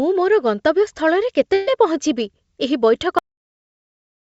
ମୁଁ ମୋର ଗନ୍ତବ୍ୟ ସ୍ଥଳରେ କେତେବେଳେ ପହଞ୍ଚିବି? ଏହି ବୈଠକ